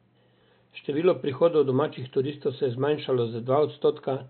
Število prihodov domačih turistov se je zmanjšalo za dva odstotka,